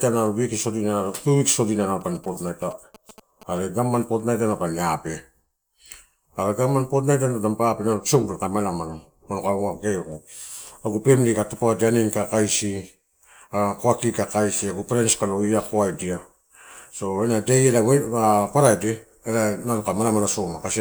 ai nalo wiki sodinai, two wiks sodina nalo mapa fortnight are government fortnight nalo mapa abe. Are government fortnight nalo tapa abe, nalo isogu kai malamala nalo kaua kee agu family kai tupadeni kai kaisi, ah koa ki kakaisi agu friends kalo iakoaidia. So, ena day en friday, nalo kai mala mala soma kasi